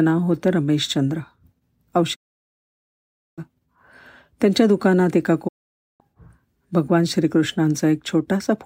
नाव होतं रमेशचंद्र औषधांचं त्यांच्या दुकानात एका भगवान श्रीकृष्णांचा एक छोटासा